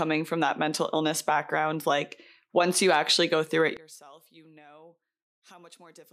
coming from that mental illness background, like once you actually go through it yourself, you know how much more difficult